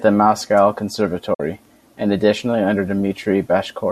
the Moscow Conservatory, and additionally under Dmitri Bashkirov.